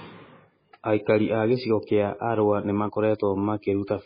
Aikari a gĩcigo kĩa Arua nĩmakoretwo makĩruta